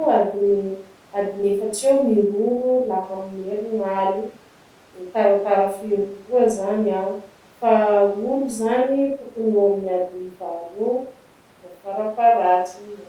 adiny adiny efatsa eo miroro la va amine roaraly, mitaratara firoroha zany aho fa olo zany tokony eo amin'ny adiny valo eo mba fara-paharatsiny